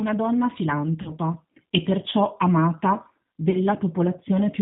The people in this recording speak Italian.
una donna filantropa e perciò amata della popolazione più